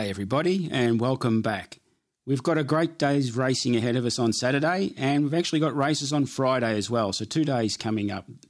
everybody, and welcome back. We've got a great day's racing ahead of us on Saturday, and we've actually got races on Friday as well. So, two days coming up.